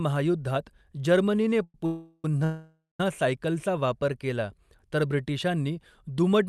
महायुद्धात जर्मनीने पुन्हा सायकलचा वापर केला, तर ब्रिटिशांनी दुमडणाऱ्या